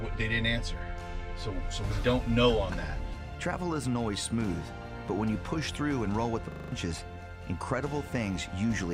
they didn't answer. So, so we don't know on that. Travel isn't always smooth, but when you push through and roll with the punches, incredible things usually